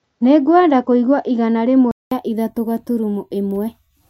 nĩ ngwenda kũigua igana rĩmwe rĩa ithatũ gaturumo ĩmwe